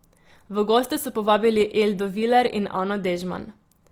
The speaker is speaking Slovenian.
V goste so povabili Eldo Viler in Ano Dežman.